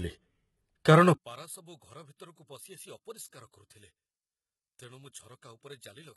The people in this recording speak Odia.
କାରଣ ପାରାସବୁ ଘର ଭିତରକୁ ପଶି ଆସି ଅପରିଷ୍କାର କରୁଥିଲେ, ତେଣୁ ମୁଁ ଝରକା ଉପରେ ଜାଲି